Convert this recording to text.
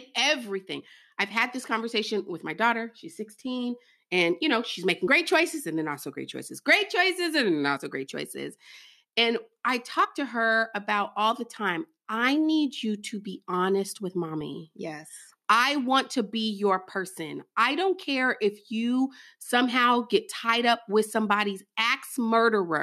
everything. I've had this conversation with my daughter. She's 16 and you know, she's making great choices and then also great choices, great choices and then also great choices. And I talk to her about all the time. I need you to be honest with mommy. Yes. I want to be your person. I don't care if you somehow get tied up with somebody's axe murderer.